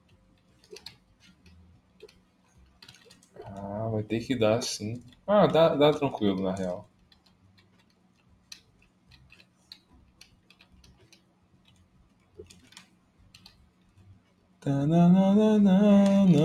Ah, vai ter que dar sim. Ah, dá, dá tranquilo, na real. Tananana.